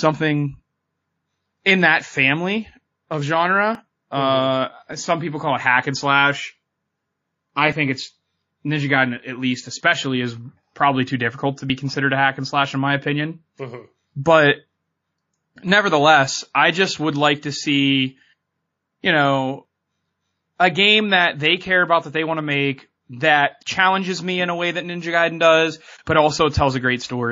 something in that family of genre. Mm-hmm. Uh, some people call it hack and slash. I think it's Ninja Gaiden, at least, especially, is probably too difficult to be considered a hack and slash, in my opinion. Mm-hmm. But nevertheless, I just would like to see, you know, a game that they care about that they want to make that challenges me in a way that Ninja Gaiden does, but also tells a great story.